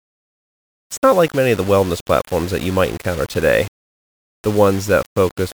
it's not like many of the wellness platforms that you might encounter today, the ones that focus